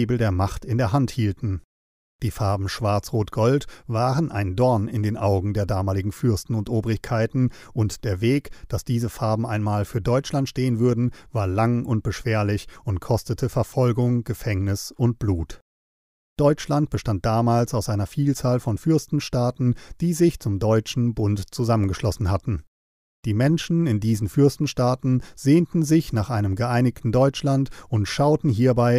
der Macht in der Hand hielten. Die Farben Schwarz-Rot-Gold waren ein Dorn in den Augen der damaligen Fürsten und Obrigkeiten, und der Weg, dass diese Farben einmal für Deutschland stehen würden, war lang und beschwerlich und kostete Verfolgung, Gefängnis und Blut. Deutschland bestand damals aus einer Vielzahl von Fürstenstaaten, die sich zum Deutschen Bund zusammengeschlossen hatten. Die Menschen in diesen Fürstenstaaten sehnten sich nach einem geeinigten Deutschland und schauten hierbei